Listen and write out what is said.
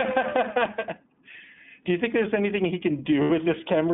do you think there's anything he can do with this Khemri